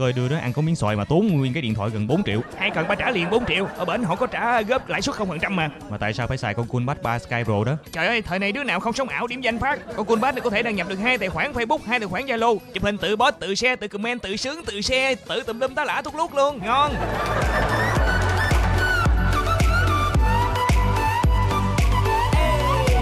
ơi đưa đó ăn có miếng sòi mà tốn nguyên cái điện thoại gần 4 triệu ai cần ba trả liền 4 triệu ở bển họ có trả góp lãi suất không phần trăm mà mà tại sao phải xài con cool bass sky pro đó trời ơi thời này đứa nào không sống ảo ảo điểm danh phát con bát này có thể đăng nhập được hai tài khoản Facebook hai tài khoản Zalo chụp hình tự post tự share tự comment tự sướng tự share tự tùm lum tá lả thuốc lút luôn ngon